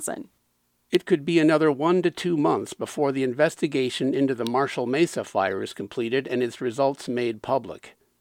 Johnson. It could be another one to two months before the investigation into the Marshall Mesa fire is completed and its results made public.